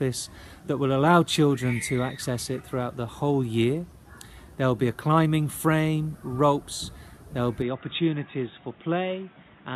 that will allow children to access it throughout the whole year. There'll be a climbing frame, ropes, there'll be opportunities for play